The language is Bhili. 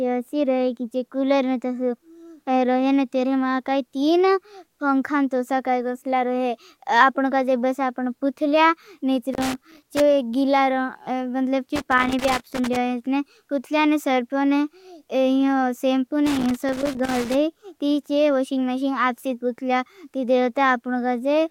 ऐसी रहेगी। चेक कूलर तो रहे ना तेरे में का है। तीन पंखा तो सख्त गुस्सा रहे। अपने काजे, बस अपने बोले ने चिरगिल्ला। राम मतलब कि पानी भी आपन पुलिया ने सर पर ना हियां शैंपू नही सब घाल दे दी। चाह वाशिंग मशीन आपस पुलिया तो देता। अपने काजे